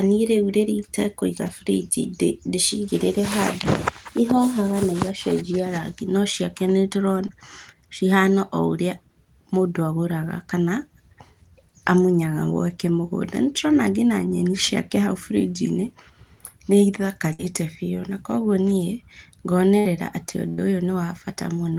taniĩ rĩu rĩrĩa itekũiga burinji ndĩcigĩrĩre handũ, ĩhohaga na igacenjia rangi no ciake nĩtũrona cihana o ũrĩa mũndũ agũraga kana amunyaga gwake mũgũnda. Nĩtũrona ngina nyeni ciake hau burinji-nĩ nĩithakarĩte biũ na kũoguo niĩ ngonerera atĩ ũndũ ũyũ nĩ wabata